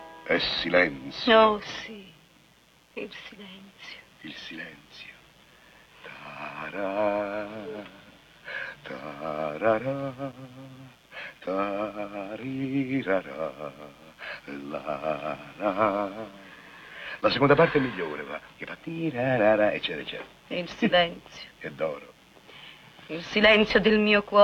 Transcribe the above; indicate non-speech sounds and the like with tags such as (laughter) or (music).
è silenzio. Oh sì, il silenzio. Il silenzio. Tarà, tararà, tarirarà, la, la. La seconda parte è migliore, va. Che fa tirarara, eccetera, eccetera. il silenzio. (laughs) Che d'oro. Il silenzio del mio